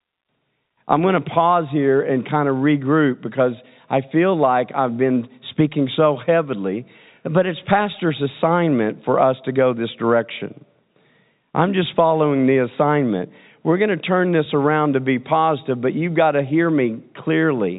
I'm going to pause here and kind of regroup because I feel like I've been speaking so heavily, but it's pastor's assignment for us to go this direction. I'm just following the assignment. We're going to turn this around to be positive, but you've got to hear me clearly.